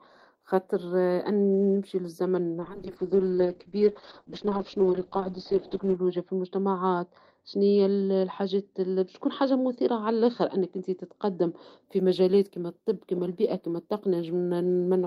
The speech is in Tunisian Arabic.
، خاطر أن نمشي بالزمن عندي فضول كبير باش نعرف شنوا لي قاعد يصير في التكنولوجيا ، في المجتمعات ، شنيا الحاجات باش تكون حاجات مثيرة علخر ، أنك تزيد تتقدم في مجالات كما الطب كما البيئة كما التقنية نجم نمنعوا